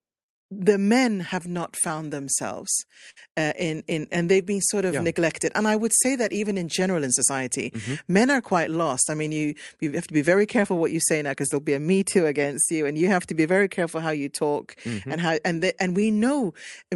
the men have not found themselves uh, in in and they've been sort of yeah. neglected and i would say that even in general in society mm-hmm. men are quite lost i mean you you have to be very careful what you say now because there'll be a me too against you and you have to be very careful how you talk mm-hmm. and how and and we know i